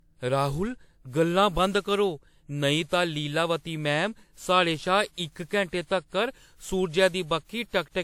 राहुल! गल्लां बंद करो, नेईं तां लीलावती मैम साढ़े शा इक घैंटे तक्कर सूरजै दी बक्खी टकटकी